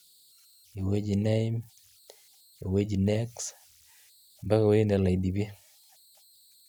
eweji niim eweji next mpaka eweji nelo aidipie,